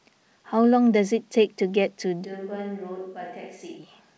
how long does it take to get to Durban Road by taxi